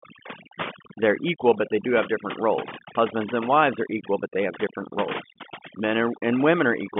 They're equal, but they do have different roles. Husbands and wives are equal, but they have different roles. Men are, and women are equal,